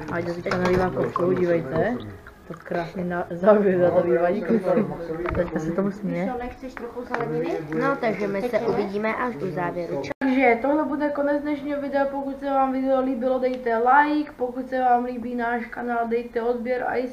A já teďka nalívám kostku, dívejte. To na závěr za to no, Teďka se tomu směje. No, takže my se uvidíme až do závěru. Takže tohle bude konec dnešního videa, pokud se vám video líbilo, dejte like, pokud se vám líbí náš kanál, dejte odběr a i